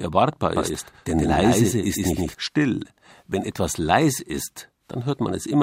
erwartbar ist, denn leise ist nicht still. Wenn etwas leis ist, dann hört man es immer